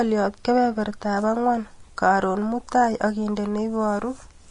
twaliot kebebertap angwan karonmutai akinde nebaru.